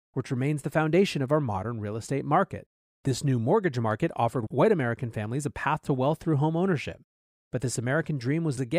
which remains the foundation of our modern real estate market. This new mortgage market offered white American families a path to wealth through home ownership. But this American dream was again